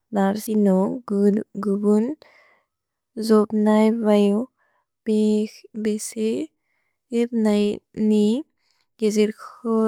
नर्सिनो गुबुन्, जोप्नज्वजु बिक् बेसे इप्नज्नि गेजिर्कु